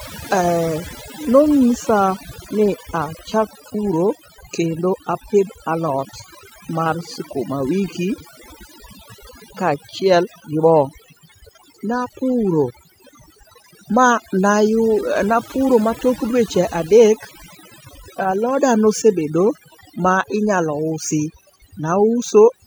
Nonyisa ni achak puro kendo apidh alot mar sukuma wiki ka achiel gi bo. Napuro ma tok dweche adek aloda nosebedo ma inyalo usi. Nauso